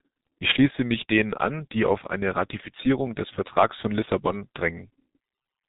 Ich schließe mich denen an, die auf eine Ratifizierung des Vertrags von Lissabon drängen.